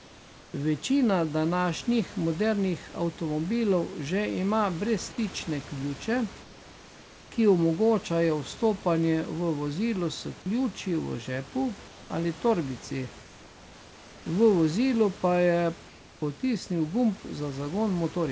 Večina današnjih modernih avtomobilov že ima brezstične ključe, ki omogočajo vstopanje v vozilo s ključi v žepu ali torbici, v vozilu pa je potisni gumb za zagon motorja.